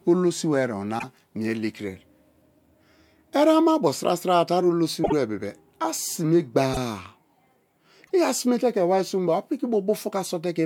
olosiba mie le̱kire. Erebo amabo sira-sira a te ari oloisiwere bebe-e assimegba-a iyasimete ke̱ warisu me a piki bo bufukasot ke